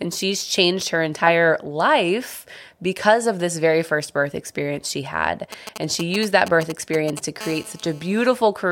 and she's changed her entire life because of this very first birth experience she had. And she used that birth experience to create such a beautiful